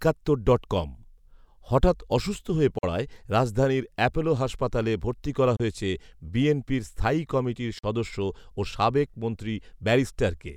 একাত্তর dot com, হঠাৎ অসুস্থ হয়ে পড়ায় রাজধানীর অ্যাপোলো হাসপাতালে ভর্তি করা হয়েছে বিএনপির স্থায়ী কমিটির সদস্য ও সাবেক মন্ত্রী ব্যারিস্টারকে